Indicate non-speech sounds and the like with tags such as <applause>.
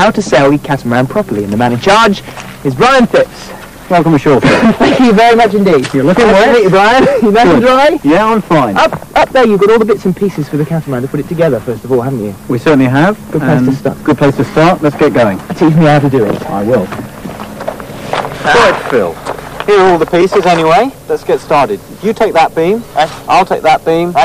to sail the catamaran properly, and the man in charge is Brian Phipps. Welcome ashore, Phil. <laughs> Thank you very much indeed. You're looking nice wet. Nice you, Brian. <laughs> you nice Good. and dry? Yeah, I'm fine. Up up there, you've got all the bits and pieces for the catamaran to put it together, first of all, haven't you? We certainly have. Good place to start. Good place to start. Let's get going. Teach me how to do it. I will. Ah. Right, Phil. Here are all the pieces anyway. Let's get started. You take that beam. Right. I'll take that beam. Right.